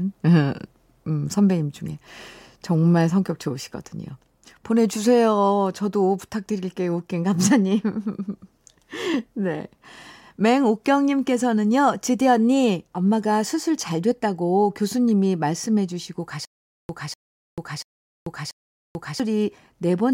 음, 선배님 중에. 정말 성격 좋으시거든요. 보내주세요. 저도 부탁드릴게요. 웃긴 감사님. 네. 맹옥경님께서는요, 지디 언니, 엄마가 수술 잘 됐다고 교수님이 말씀해 주시고 수술이 네